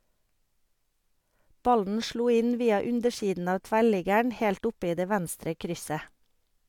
Ballen slo inn via undersiden av tverrliggeren helt oppe i det venstre krysset.